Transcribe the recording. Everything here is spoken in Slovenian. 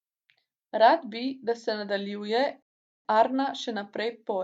Rad bi, da se nadaljuje Arna še naprej